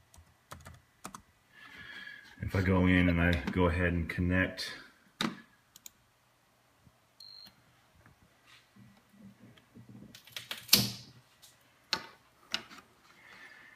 I go in and I go ahead and connect